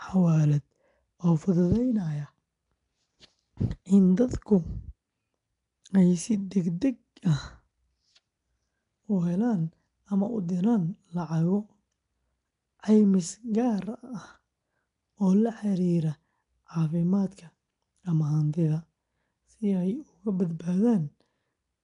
xawaalad oo fududeynaya in dadku si degdeg ah u helaan ama u diraan lacago; caymis gaar ah oo la xiriira caafimaadka ama hantida, si ay uga badbaadaan